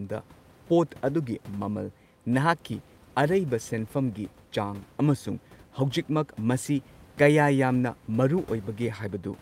ꯄꯣꯠ ꯑꯗꯨꯒꯤ ꯃꯃꯜ, ꯅꯍꯥꯛꯀꯤ ꯑꯔꯩꯕ ꯁꯦꯟꯐꯝꯒꯤ ꯆꯥꯡ ꯑꯃꯁꯨꯡ ꯍꯧꯖꯤꯛꯃꯛ ꯃꯁꯤ ꯀꯌꯥ ꯌꯥꯝꯅ ꯃꯔꯨꯑꯣꯏꯕꯒꯦ ꯍꯥꯏꯕꯗꯨ